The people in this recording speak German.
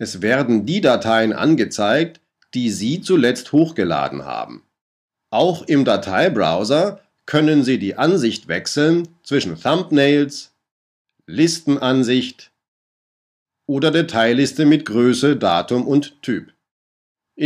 Es werden die Dateien angezeigt, die Sie zuletzt hochgeladen haben. Auch im Dateibrowser können Sie die Ansicht wechseln zwischen Thumbnails, Listenansicht, oder Detailliste mit Größe, Datum und Typ. In